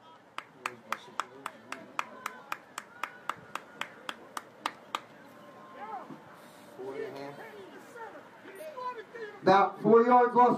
About four yards lost